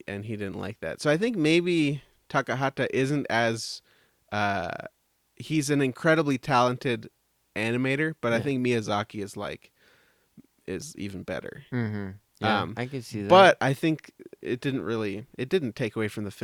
and he didn't like that so i think maybe takahata isn't as uh he's an incredibly talented animator but yeah. i think miyazaki is like is even better mm-hmm. yeah, um, i can see that but i think it didn't really it didn't take away from the